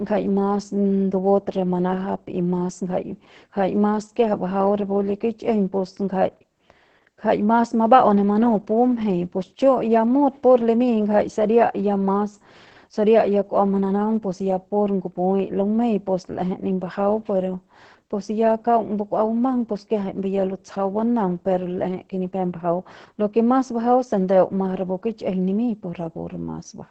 ngjai mas ndubut re manajap y mas ngjai ngjai kiajai bajau rapu li kichjiñ pus ngjai ngjai mas maba'au manup bumjei pus chu' ya mut pur limiñ ngjai saria ya mas saria ya kua mananaung pus ya pur ngup'ui lumei pus l'eje ni mbajau pero pus ya kauk kua bumang pues kiajai mbe ya kua lutsjau banaung per l'ejei ke ni pep mbajau lo kes mas bajau es se ndeu mas rapu kich'ijiñ nimiñ pus rapu mas